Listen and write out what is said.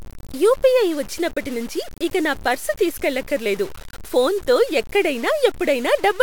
UPI వచ్చినప్పటి నుంచి ఇక నా పర్సు తీసుకెళ్లక్కర్లేదు. ఫోన్తో ఎక్కడైనా ఎప్పుడైనా డబ్బు